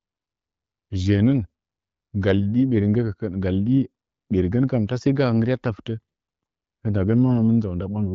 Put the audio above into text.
zhəənən ga hiɗi ɓergən kam ta ʒai ga nggɨryatta fɨtə, ndagəm mwanamir, nʒau nda ɓwandɨvəgu